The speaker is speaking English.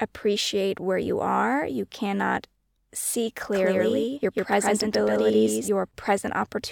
appreciate where you are. You cannot see clearly your present abilities, your present